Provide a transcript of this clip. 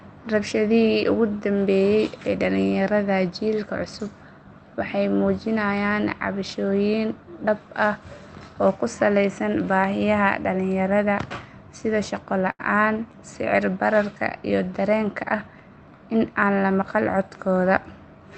Rabshadihii ugu dambeeyay ee dhalinyarada jiilka cusub waxay muujinayaan cabashooyin dhabta ah oo ku saleysan baahiyaha dhallinyarada sida shaqo la’aanta, sicir bararka iyo dareenka ah in aan la maqal codkooda.